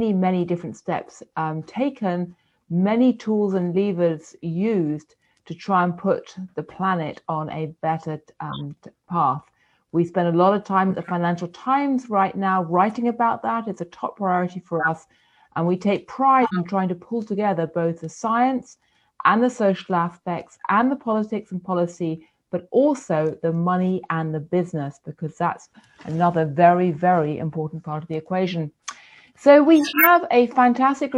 many different steps um, taken, many tools and levers used to try and put the planet on a better um, path. We spend a lot of time Financial Times right now writing about that. It's a top priority for us. And we take pride in trying to pull together both the science and the social aspects and the politics and policy, but also the money and the business, because that's another very, very important part of the equation. So we have a fantastic